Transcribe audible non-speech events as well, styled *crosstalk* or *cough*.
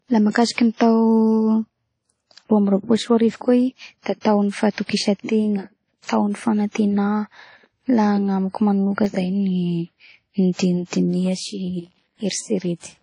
La mikasiky ny tao *hesitation* roa amby ropolo sy roa arivo koa i e da tao ny fahatokisa tegna tao ny fanatena la agnamiko manoka zay la dinidinihy sy eritserety